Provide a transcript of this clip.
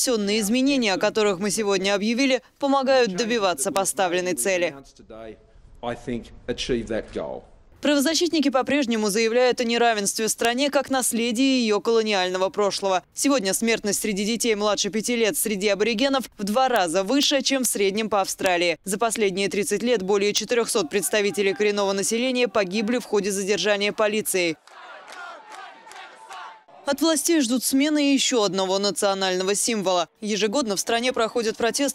внесенные изменения, о которых мы сегодня объявили, помогают добиваться поставленной цели. Правозащитники по-прежнему заявляют о неравенстве в стране как наследии ее колониального прошлого. Сегодня смертность среди детей младше пяти лет среди аборигенов в два раза выше, чем в среднем по Австралии. За последние 30 лет более 400 представителей коренного населения погибли в ходе задержания полицией. От властей ждут смены еще одного национального символа. Ежегодно в стране проходят протесты